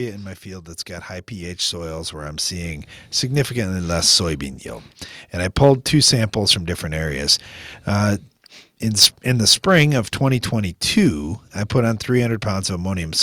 in my field that's got high pH soils where I'm seeing significantly less soybean yield, and I pulled two samples from different areas. Uh, in, in the spring of 2022, I put on 300 pounds of ammonium